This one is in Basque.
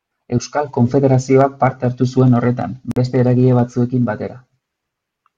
Euskal Konfederazioak parte hartu zuen horretan beste eragile batzuekin batera.